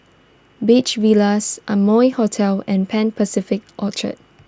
Beach Villas Amoy Hotel and Pan Pacific Orchard